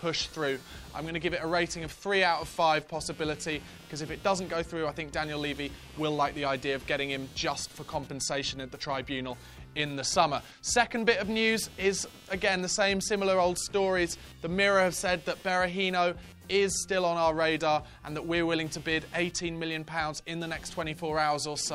push through. I'm going to give it a rating of 3 out of 5 possibility, because if it doesn't go through, I think Daniel Levy will like the idea of getting him just for compensation at the tribunal in the summer. Second bit of news is, again, the same similar old stories. The Mirror have said that Berahino is still on our radar and that we're willing to bid 18 million pounds in the next 24 hours or so.